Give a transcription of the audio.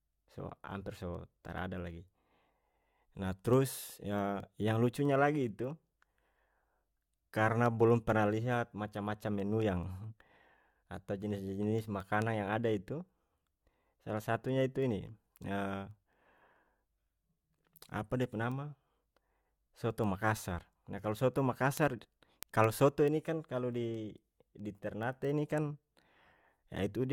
so amper so tarada lagi nah trus yah yang lucunya lagi itu karena bolom pernah lihat macam macam menu yang atau jenis jenis makanang yang ada itu salah satunya itu ini apa de pe nama soto makassar nah kalu soto makassar kalu soto ini kan kalu di-di ternate ini kan itu dia